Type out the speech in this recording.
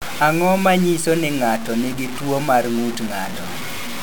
Ang’o ma nyiso ni ng’ato nigi tuwo mar ng’ut ng’ato?